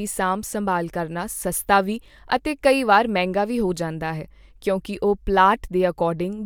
ਸਾਂਭ ਸੰਭਾਲ ਕਰਨਾ ਸਸਤਾ ਵੀ ਅਤੇ ਕਈ ਵਾਰ ਮਹਿੰਗਾ ਵੀ ਹੋ ਜਾਂਦਾ ਹੈ ਕਿਉਂਕਿ ਉਹ ਪਲਾਂਟ ਦੇ ਅਕੋਰਡਿੰਗ